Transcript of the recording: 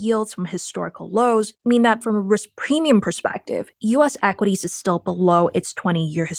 yields from historical lows mean that from a risk premium perspective, US equities is still below its 20-year